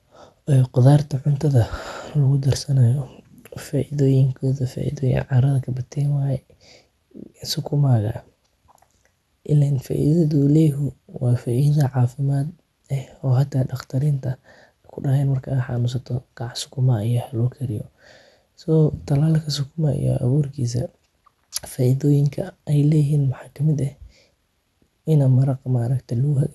ee qudhaarta cuntaadha lagu darsanayo faidooyinkodha faidhoyin caratha kabadhate waye, sukumaga ilen faidhada u leyahay waa faidha cafimaad eh oo hata daqtarinta marki aad xanunsato kudahayin kac sukuma cun iyo halagu kariyo so talalka sukuma iyo aburkisa faidhoyinka ee leyihin waxaa kamiid ah in maraqa ma aragte u